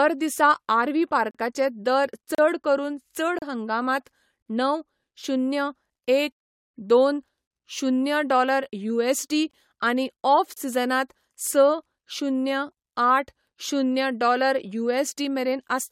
दिसा आरव्ही पार्काचे दर चड करून चड हंगामांत णव, शुन्य, एक, दोन, शुन्य डॉलर यूएसडी आनी ऑफ सीझनांत स, शुन्य, आठ, शुन्य डॉलर यूएसडी मेरेन आसतात.